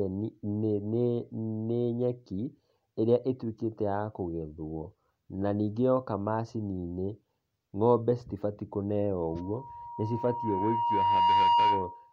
nyeni nĩ nyeki ĩrĩa ĩtuĩkĩte ya kũgethwo, na ningĩ yoka macini-inĩ ng'ombe citibatiĩ kũneo ũguo nĩ cibatiĩ gũikio handũ hetagwo